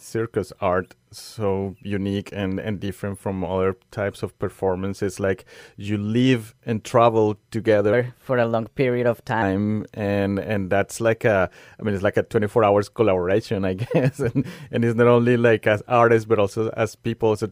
circus art so unique and, and different from other types of performances, like you live and travel together for a long period of time, and and that's like a, I mean, it's like a twenty four hours collaboration, I guess, and and it's not only like as artists but also as people. So